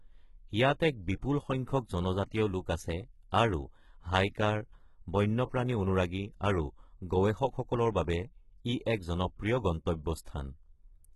ইয়াত এক বিপুল সংখ্যক জনজাতীয় লোক আছে, আৰু হাইকাৰ, বন্যপ্ৰাণী অনুৰাগী আৰু গৱেষকসকলৰ বাবে ই এক জনপ্ৰিয় গন্তব্যস্থান।